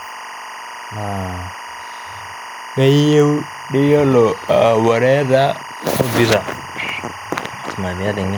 naa keyieu niyiolo ai opareta kompita. Lasima piata eng'eno